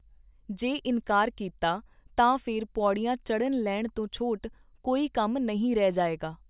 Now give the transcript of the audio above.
ਜੇ ਇਨਕਾਰ ਕੀਤਾ, ਤਾਂ ਫੇਰ ਪੌੜੀਆਂ ਚੜ੍ਹਨ-ਲਹਿਣ ਤੋਂ ਛੋਟ ਕੋਈ ਕੰਮ ਨਹੀਂ ਰਹਿ ਜਾਏਗਾ.